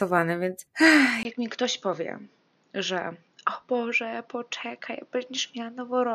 więc jak mi ktoś powie, że o Boże, poczekaj, będziesz miała noworodka,